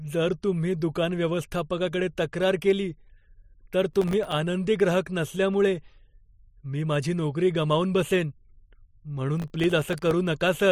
जर तुम्ही दुकान व्यवस्थापकाकडे तक्रार केली, तर तुम्ही आनंदी ग्राहक नसल्यामुळे मी माझी नोकरी गमावून बसेन, म्हणून प्लीज असं करू नका, सर.